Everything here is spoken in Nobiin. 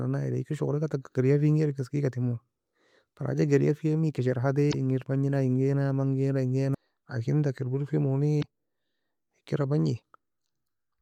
nae na eri hikr shogoleka taka geria fe غير ka eska eaga temo ter حاجة geria fe emi eka sherha te engir bagni na engina mangina engaina لكن taka erbire femoni hikr fa bagni.